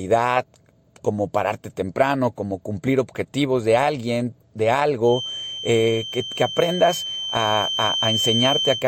como pararte temprano, como cumplir objetivos de alguien, de algo, eh, que, aprendas a, enseñarte a, enseñarte